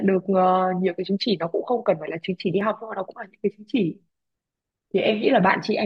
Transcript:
được ờ, nhiều cái chứng chỉ nó cũng không cần phải là chứng chỉ đi học nhưng mà nó cũng là những cái chứng chỉ thì em nghĩ là bạn chị anh